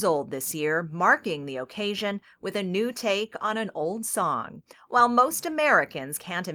old this year, marking the occasion with a new take on an old song. While most Americans can't